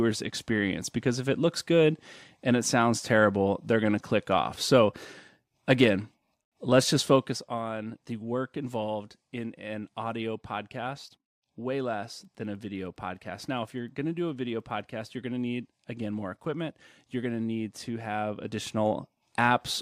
experience because if it looks good and it sounds terrible, they're going to click off. So, again, Let's just focus on the work involved in an audio podcast, way less than a video podcast. Now, if you're going to do a video podcast, you're going to need, again, more equipment. You're going to need to have additional apps